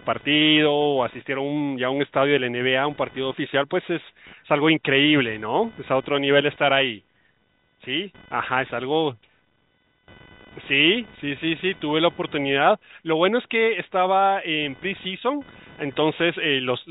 partido o asistir a un, ya a un estadio de la NBA, un partido oficial, pues es, es algo increíble, ¿no? Es a otro nivel estar ahí. Sí, ajá, es algo. Sí, sí, sí, sí, tuve la oportunidad. Lo bueno es que estaba en pre-season, entonces eh, los,